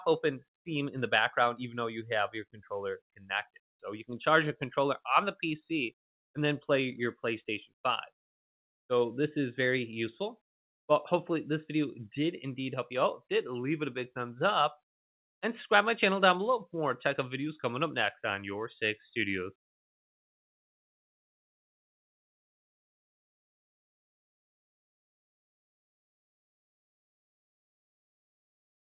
open Steam in the background, even though you have your controller connected. So you can charge your controller on the PC and then play your PlayStation 5. So this is very useful. But hopefully this video did indeed help you out. If did, leave it a big thumbs up. And subscribe my channel down below for more tech videos coming up next on Your Six Studios.